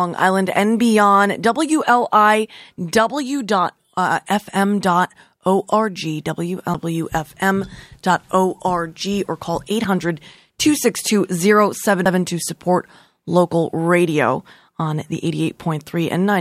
Long Island and beyond. WLIW.fm.org. Uh, Wliwfm.org, or call 800-262-0717 to support local radio on the 88.3 and